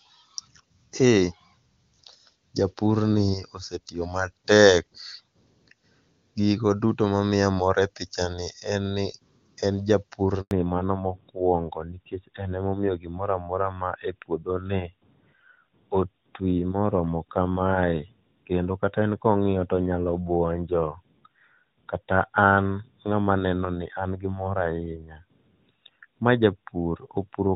Eh japur ni osetiyo matek, gigo duto mamiya mor e pichani en ni en japurni mano mokuongo, en emomiyo gimoro amora man e puodhoni otwi moromo kamae kendo kata en kong'iyo to onyalo buonjo. Kata an ng'ama nenoni an gi mor ahinya. Ma japur opuro